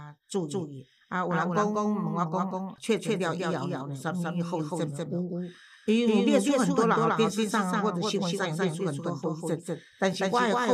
注意。啊，有人讲问我讲，确诊了以后呢，有啥物后遗症没有？有列出很多了吼，电视上或者新闻上有列出很多后遗症，但是我的